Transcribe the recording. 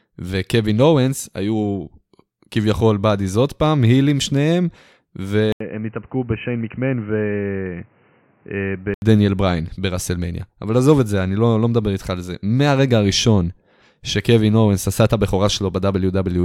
וקווין אורנס היו כביכול באדיז עוד פעם, הילים שניהם, והם התאפקו בשיין מקמן ו... בדניאל בריין ברסלמניה. אבל עזוב את זה, אני לא, לא מדבר איתך על זה. מהרגע הראשון שקווין אורנס עשה את הבכורה שלו ב-WWE,